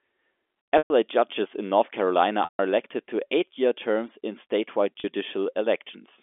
Appellate judges in North Carolina elected to eight-year terms in statewide judicial elections.